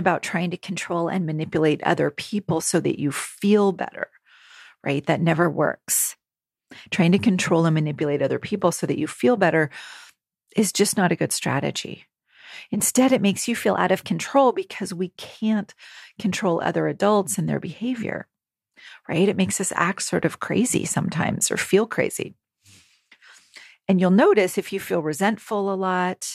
about trying to control and manipulate other people so that you feel better, right? That never works. Trying to control and manipulate other people so that you feel better is just not a good strategy. Instead, it makes you feel out of control because we can't control other adults and their behavior, right? It makes us act sort of crazy sometimes or feel crazy. And you'll notice if you feel resentful a lot